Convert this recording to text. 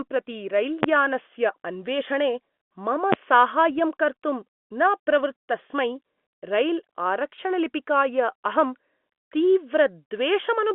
प्रति रैल्यानस्य अन्वेषणे मम साहाय्यं कर्तुं न प्रवृत्तस्मै रैल्आरक्षणलिपिकाय अहं तीव्रद्वेषम्